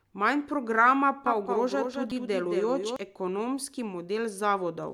Manj programa pa ogroža tudi delujoč ekonomski model zavodov.